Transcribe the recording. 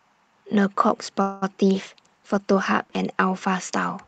Le Coq Sportif Foto Hub and Alpha Style